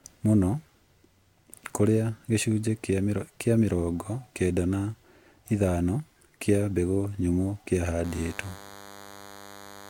mũno kũrĩa gĩcunjĩ kĩa mĩrongo kenda na ithano kĩa mbegũ nyũmũ kĩahandĩtwo